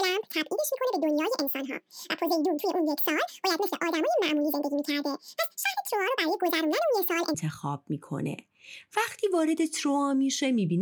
المپ تبعیدش میکنه به دنیای انسانها و پوزیدون توی اون یک سال باید مثل آدمای معمولی زندگی میکرده پس شهر تروا رو برای گذروندن اون یک سال انتخاب میکنه وقتی وارد تروا میشه میبینه